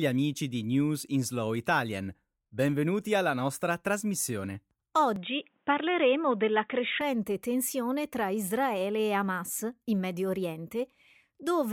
gli amici di News in Slow Italian. Benvenuti alla nostra trasmissione. Oggi parleremo della crescente tensione tra Israele e Hamas in Medio Oriente, dove